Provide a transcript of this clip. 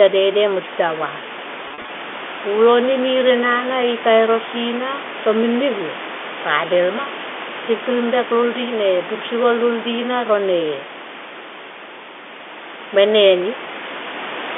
ta dede mo ti ta vam. Pulo ni nir ena na i ka eroisi na somi ni ho radel ma kilkil mbak lol di ne bus sigol lol di na none mene ni.